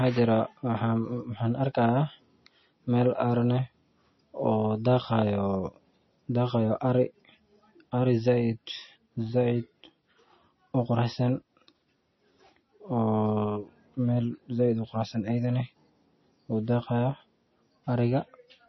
jiraa waxan arki haaya meel aaran ah oo ari sait uqurux san daaqi haayo oo meel sait uqurux san daaqi haayo